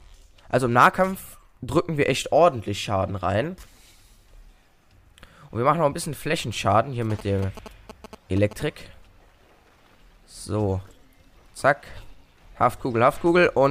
Also im Nahkampf drücken wir echt ordentlich Schaden rein. Und wir machen noch ein bisschen Flächenschaden hier mit der Elektrik. So. Zack. Haftkugel, Haftkugel und